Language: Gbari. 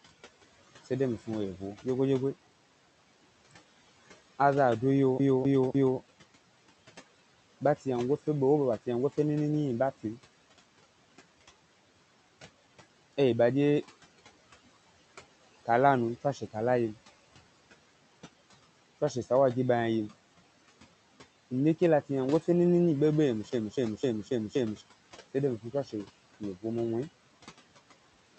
sede mi snu wo yebo ɗyegoyi-ɗyegoyi, aza do yio ɓa tsi wyangofe ɓe wo ɓa ɓa tsi wyangofe nini hni ɓa tsi m, é yi ɓaɗye kala nu m tswashe kala yi n, tswashe ʻsa wa gi ɓa yna yi n, midye ke la tsi wyangofe nini nyi ɓeɓe yio mi shna sede mi snu tswashe yebo mwamwa yi,